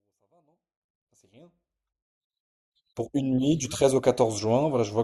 euros, ça va, non? Ça, c'est rien. Pour une nuit, du 13 au 14 juin, voilà, je vois